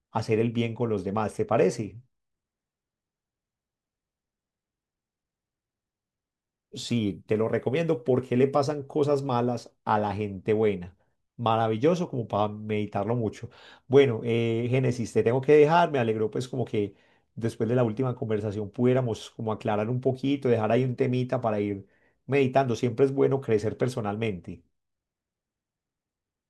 hacer el bien con los demás, ¿te parece? Sí, te lo recomiendo porque le pasan cosas malas a la gente buena. Maravilloso como para meditarlo mucho. Bueno, eh, Génesis, te tengo que dejar. Me alegró pues como que después de la última conversación pudiéramos como aclarar un poquito, dejar ahí un temita para ir meditando. Siempre es bueno crecer personalmente.